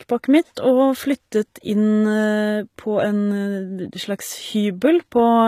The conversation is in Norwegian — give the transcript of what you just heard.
pikkpakket mitt og flyttet inn på en bd slags hybel på